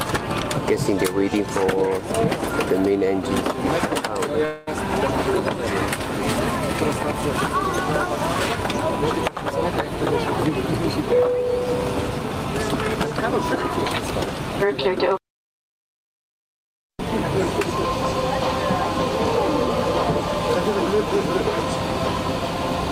mm, I'm guessing they're waiting for the main engine very clear to open.